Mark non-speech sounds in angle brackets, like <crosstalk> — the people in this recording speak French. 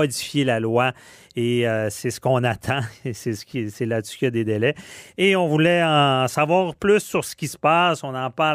modifier la loi. Et euh, c'est ce qu'on <laughs> attend. c'est ce c'est là-dessus qu'il y a des délais. Et on voulait en savoir plus sur ce qui se passe. On en parle